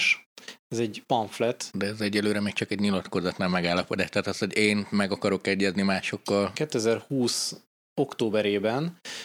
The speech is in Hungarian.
ez egy pamflet. De ez egyelőre még csak egy nyilatkozat, nem megállapodás. Tehát az, hogy én meg akarok egyezni másokkal. 2020 októberében